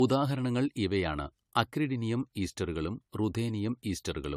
ഉദാഹരണങ്ങൾ ഇവയാണ് അക്രിഡിനിയം ഈസ്റ്ററുകളും റുഥേനിയം ഈസ്റ്ററുകളും.